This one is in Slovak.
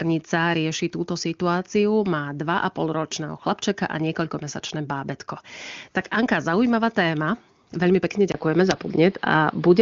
Sesternica rieši túto situáciu, má 2,5 ročného chlapčeka a niekoľkomesačné bábetko. Tak Anka, zaujímavá téma. Veľmi pekne ďakujeme za podnet a budeme